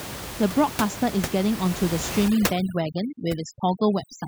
the broadcaster is getting onto the streaming bandwagon with its Toggle website